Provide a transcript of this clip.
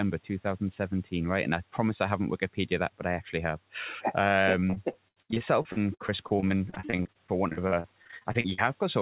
2017, right? And I promise I haven't Wikipedia that, but I actually have. Um, yourself and Chris Coleman, I think, for want of a, I think you have got sort